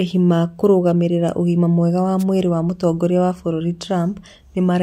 marĩhi ma kũrũgamĩrĩra ũgima mwema wa mwĩrĩ wa mũtongoria wa bũrũri Trump